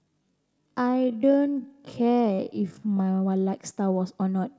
I don't care if my wife likes Star Wars or not